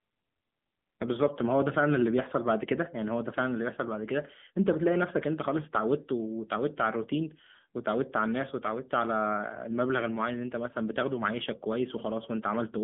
آه، بالظبط ما هو ده فعلا اللي بيحصل بعد كده يعني هو ده فعلا اللي بيحصل بعد كده انت بتلاقي نفسك انت خلاص اتعودت وتعودت على الروتين وتعودت على الناس وتعودت على المبلغ المعين اللي انت مثلا بتاخده معيشك كويس وخلاص وانت عملت